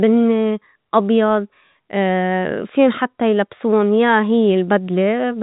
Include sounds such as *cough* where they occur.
بنّي، أبيض، *hesitation* فيُن حتّى يلبسون يا هيّ البدلة